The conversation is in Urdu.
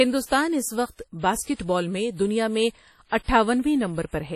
ہندوستان اس وقت باسکٹ بال میں دنیا میں اٹھاون ویں نمبر پر ہے۔